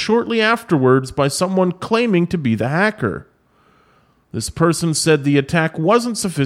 shortly afterwards by someone claiming to be the hacker. This person said the attack wasn't